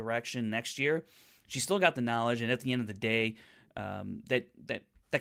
direction next year. She's still got the knowledge, and at the end of the day, um, that that that